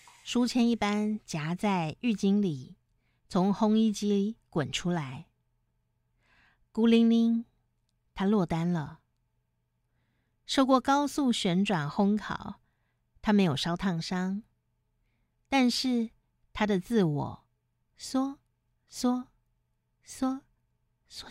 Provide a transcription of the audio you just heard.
书签一般夹在浴巾里，从烘衣机里滚出来，孤零零，它落单了。受过高速旋转烘烤，它没有烧烫伤，但是它的自我缩缩缩缩